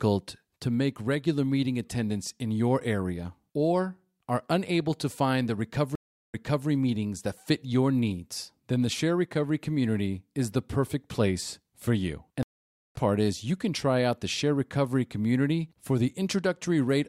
difficult to make regular meeting attendance in your area or are unable to find the recovery meetings that fit your needs, then the SHAIR Recovery community is the perfect place for you. And part is you can try out the SHAIR Recovery community for the introductory rate